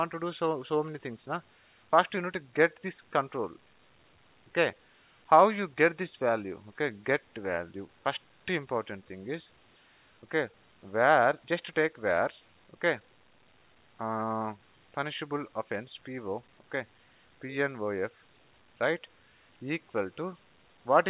want to do so so many things now first you need to get this control okay how you get this value okay get value first important thing is okay where just to take where okay uh, punishable offense PO okay PNOF right equal to what